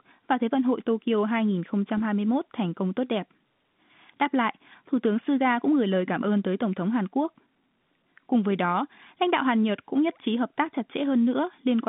và Thế vận hội Tokyo 2021 thành công tốt đẹp. Đáp lại, Thủ tướng Suga cũng gửi lời cảm ơn tới Tổng thống Hàn Quốc. Cùng với đó, lãnh đạo Hàn Nhật cũng nhất trí hợp tác chặt chẽ hơn nữa liên